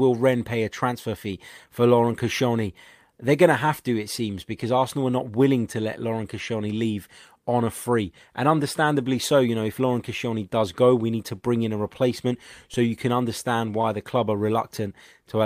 Will Rennes pay a transfer fee for Laurent Koscielny? They're going to have to, it seems, because Arsenal are not willing to let Laurent Koscielny leave on a free. And understandably so, you know, if Laurent Koscielny does go, we need to bring in a replacement. So you can understand why the club are reluctant to